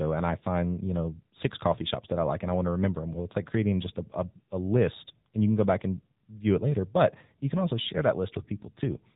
and I find, you know, six coffee shops that I like and I want to remember them, well, it's like creating just a, a, a list and you can go back and view it later. But you can also share that list with people too.